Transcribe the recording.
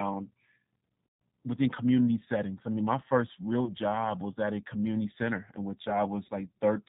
within community settings. I mean, my first real job was at a community center in which I was like